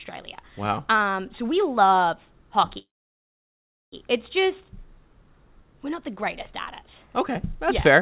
Australia. Wow. Um, so we love hockey. It's just, we're not the greatest at it. Okay, that's yeah. fair.